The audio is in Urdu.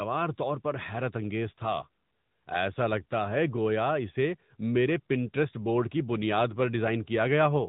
طور پر حیرت انگیز تھا – ایسا لگتا ہے گویا اسے میرے پنٹیرسٹ بورڈ کی بنیاد پر ڈیزائن کیا گیا ہو!